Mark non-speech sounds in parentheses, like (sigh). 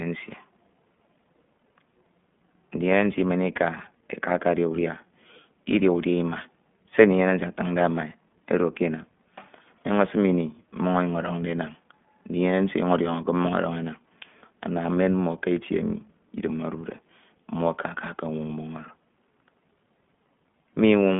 nsie. Ndinyene nsie imen e ika, e ka akadia udia, idia udia ima, se ndinyene nsie atiñde ma e edo ke enye ọnyuñ anam (noise) ọnyuñ esim (noise) ini mmoñ ọnuiñ ọdọñde enañ ndinyene nsie ọdiọñọ ke mmoñ ọdọñ e, (noise) ana emen mmo aka itie emi idin odude, mmo aka ekenwoñ mmoñ oro, mmo inwoñ